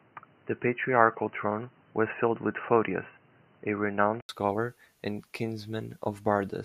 The patriarchal throne was filled with Photius, a renowned scholar and kinsman of Bardas.